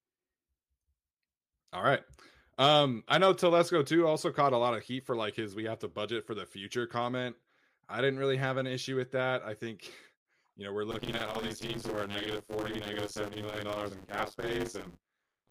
All right. Um, I know Telesco too also caught a lot of heat for like his we have to budget for the future comment. I didn't really have an issue with that. I think you know, we're looking at all these teams who are negative 40, negative 70 million dollars in cap space and